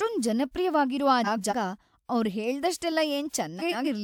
ಜನಪ್ರಿಯ್ವಾಗಿರೋ ಆ ಜಾಗ ಅವ್ರ್ ಹೇಳ್ದಷ್ಟೆಲ್ಲ ಏನ್ ಚೆನ್ನಾಗೇ